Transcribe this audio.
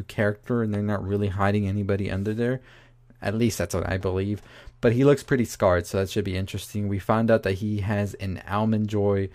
character and they're not really hiding anybody under there at least that's what i believe but he looks pretty scarred so that should be interesting we found out that he has an almond joy